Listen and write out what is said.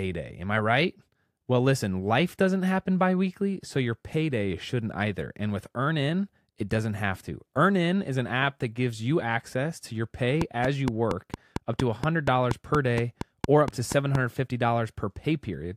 payday? Am I right? Well, listen, life doesn't happen bi weekly, so your payday shouldn't either. And with EarnIn, it doesn't have to. EarnIn is an app that gives you access to your pay as you work, up to $100 per day or up to $750 per pay period,